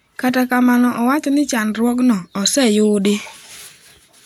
Kata kamano owacho ni chandruogno oseyudi.